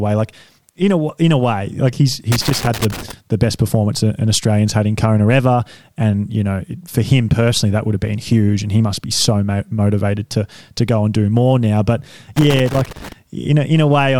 way. Like, in a in a way, like he's he's just had the the best performance an Australian's had in Kona ever, and you know for him personally that would have been huge, and he must be so mo- motivated to to go and do more now. But yeah, like in a, in a way on